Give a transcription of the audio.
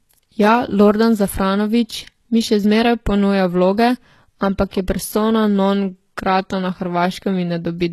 Ja, Lordan Zafranović mi še zmeraj ponuja vloge, ampak je persona non grata na Hrvaškem in ne dobi